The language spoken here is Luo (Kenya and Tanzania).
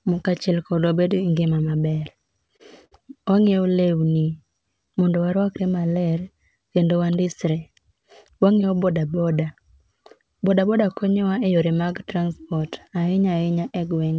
ka chiel mondo wa bed gi gima maber wa ngiewo lewni mondo wa rwakre maler kendo wa ndisre, wa ngiyo boda boda. Boda boda konyo wa e yore mag transport ahinya ahinya e gwenge,